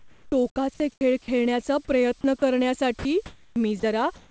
टोकाचे खेळ खेळण्याचा प्रयत्न करण्यासाठी मी जरा